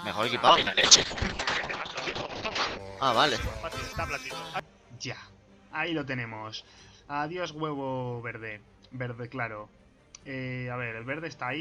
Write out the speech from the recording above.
Mejor equipado y una leche. Oh, que el otro, digo, toma. Ah, vale. Ya, ahí lo tenemos. Adiós huevo verde, verde claro. Eh, a ver, el verde está ahí,